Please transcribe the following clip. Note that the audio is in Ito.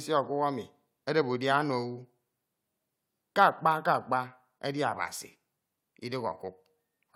ọkuk edep udia ono owu. Ke akpa ke Akpa edi Abasi idighe ọkuk.